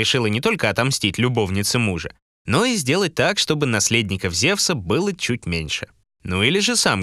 решила не только отомстить любовнице мужа, но и сделать так, чтобы наследников Зевса было чуть меньше. Ну или же сам